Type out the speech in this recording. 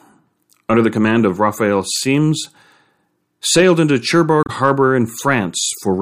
under the command of Raphael Semmes, sailed into Cherbourg Harbor in France for